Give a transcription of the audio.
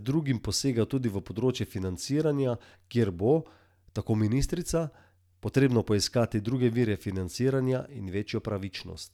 drugim posega tudi v področje financiranja, kjer bo, tako ministrica, potrebno poiskati druge vire financiranja in večjo pravičnost.